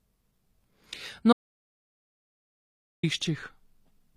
igriščih.